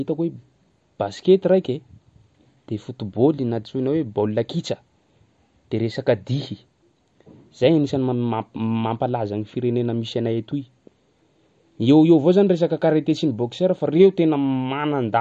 hitako hoe baskety raiky de foot-bôly na antsoina hoe baolina kitra de resaka dihy, zay anisany ma- ma- mampalaza gny firenena misy anay etoy. Eo ho eo avao zany resaka karate sy ny boxeur fa reo tena manan-danja